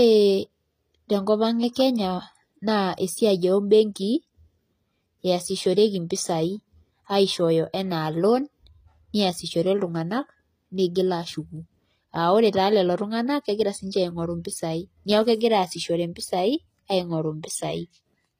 tenkop ang' e Kenya naa esiai embenki eesishoreki mpisaai aishooyo ena loan niasishore iltunganak niigil aashuku aa ore taa lelo tung'anak kegira siinche aing'oru mpisaai neeku kegira aasishore mpisaai aing'oru mpisaai.